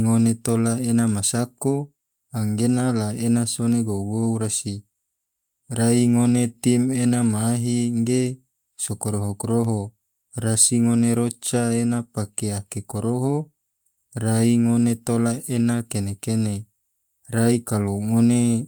ngone tola ena ma sako anggena la ena sone gou-gou rasi rai ngone tim ena ma ahi ngge so kroho-kroho rasi ngone roca ena pake pake ake koroho rai ngone tola ena kene-kene, rai kalo ngone